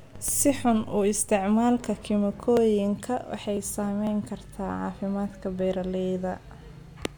Si xun u isticmaalka kiimikooyinka waxay saameyn kartaa caafimaadka beeralayda.